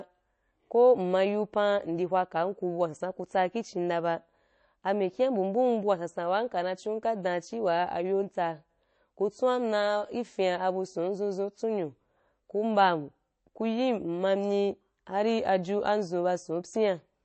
ko ima yu pan, ndi hwa kan ku, bu wasansan ku tsa ki chin da ban. A mikhi wa mbu mbu bu wasansan nka na chiu nka dan ci wa ayon tsa, ku twan na ifin’a bu asun anzun zu tsunyou, ku nbam ku yin mma myi har ajin zon ba zon pyi.